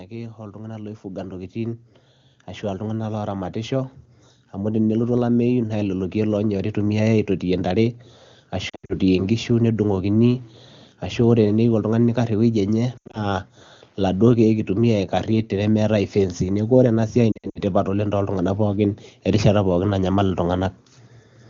oltung'anak loifuga ntokitin ashua iltung'anak oramatisho amu tenelotu olameyu naa lelo keek lonyori eitumiyae aititiyie ntare, ashua aitotiyie nkishu nedung'okini ashu ore teneyieu oltung'ani neikar ewueji enye naa laduo keek eitumiya aikarie tenemeetae ifeensi, neeku ore ena siai naa enetipat oleng toltung'anak pookin erishata pookin nanyamal iltung'anak